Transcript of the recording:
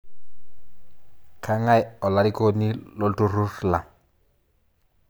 Kang'ae olarikoni lolturrur lang' ?